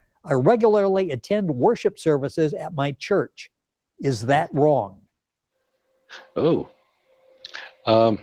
I regularly attend worship services at my church. Is that wrong? Oh. Um,